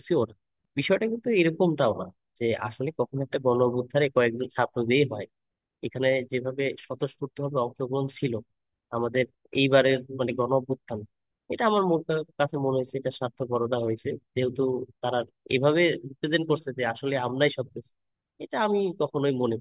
ওরা বিষয়টা কিন্তু এরকমটাও না যে আসলে কখনো একটা গণ অভ্যুত্থানে কয়েকজন ছাত্র দিয়ে হয় এখানে যেভাবে স্বতঃস্ফূর্তভাবে অংশগ্রহণ ছিল আমাদের এইবারের মানে গণ অভ্যুত্থান এটা আমার মন কা- কাছে মনে হয়েছে এটা স্বার্থপরতা হয়েছে যেহেতু তারা এভাবে রিপ্রেজেন্ট করছে যে আসলে আমরাই সবকিছু এটা আমি কখনোই মনে